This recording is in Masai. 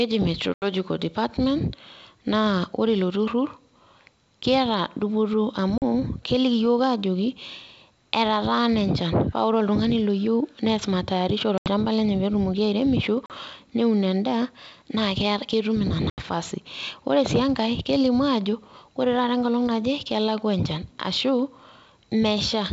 Keji metreological department ,na ore ilo turrur, kiata dupoto amu keliki yiok aajoki, etataana enchan. Pa ore oltung'ani loyieu neas matayarisho tolchamba lenye petumoki airemisho, neun endaa, naa ketum ina nafasi. Ore si enkae, kelimu ajo, ore taata enkolong' naje, kelakwa enchan. Ashu, mesha.